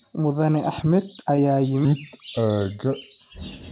Mudane Axmed ayaa yimid aagga.